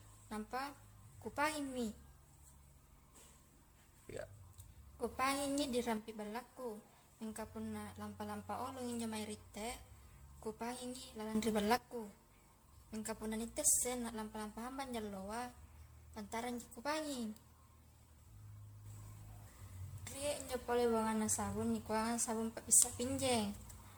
nampa ku paingmi, kupaingi di rampi ballakku, mingka punna lampa-lampa olongi njo mae ri itte kupangingi lalang ri ballakku, mingka punna nittesse na lampa-lampa hambangja alloa pantarangji kupanging, rie injo pole buanganna sabung nikuanga sabung pabissa pinjeng,